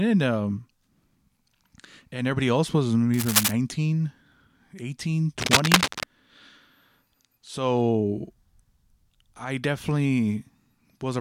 and um, and everybody else was maybe 19, 18, 20. So I definitely was a